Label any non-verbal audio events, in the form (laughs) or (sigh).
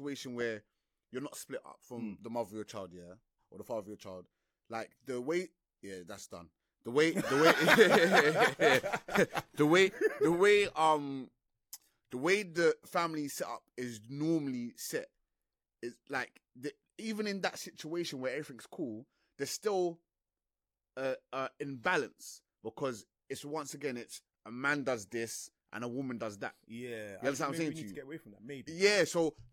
situation where you're not split up from mm. the mother of your child, yeah, or the father of your child, like the way, yeah, that's done. The way, the way, (laughs) the way, the way, um, the way the family set up is normally set is like the, even in that situation where everything's cool, there's still a, imbalance because it's once again it's a man does this and a woman does that. Yeah, you understand what I'm saying we to need you? To get away from that, maybe. Yeah. So